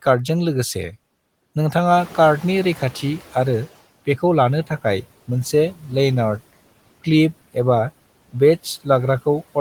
कार्डजों लोगोसे, नोंथाङा कार्डनि रैखाथि आरो बेखौ लानो थाखाय मोनसे लैनार्ड, क्लिप एबा बेडज लाग्राखौ